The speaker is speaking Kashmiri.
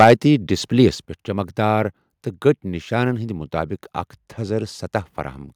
روایتی ڈسپلے یس پیٹھ چمکدار تہٕ گٕٹۍ نشانن ہٕندۍ مطٲبق اکھ تھزرٕ سطح فراہم